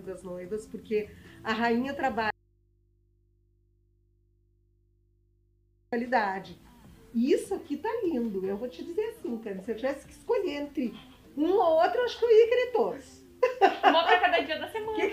das Noivas, porque a Rainha trabalha qualidade. Isso aqui tá lindo. Eu vou te dizer assim, cara, se eu tivesse que escolher entre um ou outro, eu acho que eu ia querer todos. Uma pra cada dia da semana. O que, que